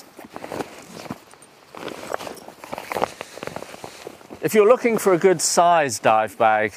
If you're looking for a good size dive bag,